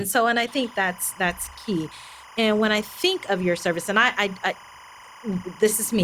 And so and I think that's that's key. And when I think of your service, and I, I, I this is me